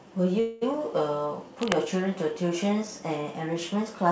will you uh put your children to tuitions and enrichment